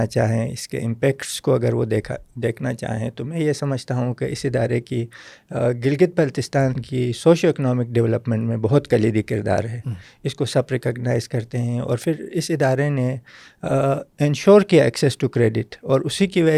چاہیں اس کے امپیکٹس کو اگر وہ دیکھا دیکھنا چاہیں تو میں یہ سمجھتا ہوں کہ اس ادارے کی گلگت بلتستان کی سوشو اکنامک ڈیولپمنٹ میں بہت کلیدی کردار ہے اس کو سب ریکگنائز کرتے ہیں اور پھر اس ادارے نے انشور کیا ایکسیس ٹو کریڈٹ اور اسی کی وجہ